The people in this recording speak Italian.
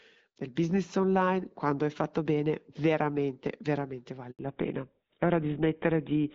del business online, quando è fatto bene, veramente, veramente vale la pena. È ora di smettere di